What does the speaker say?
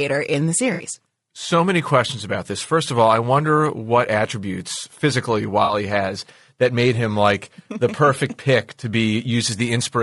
in the series. So many questions about this. First of all, I wonder what attributes physically Wally has that made him like the perfect pick to be used as the